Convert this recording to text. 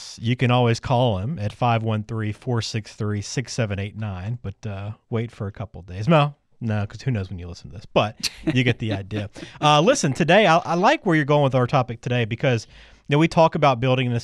you can always call him at 513 463 6789, but uh, wait for a couple days. No, no, because who knows when you listen to this, but you get the idea. Uh, listen, today, I, I, like where you're going with our topic today because you know, we talk about building an